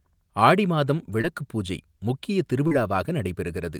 ஆடி மாதம் விளக்கு பூஜை முக்கிய திருவிழாவாக நடைபெறுகிறது.